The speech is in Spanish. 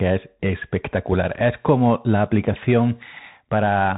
que es espectacular. Es como la aplicación para,